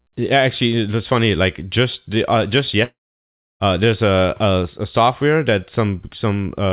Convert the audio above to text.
actually that's funny like just the, uh, just uh, there's a, a, a, software that some some uh,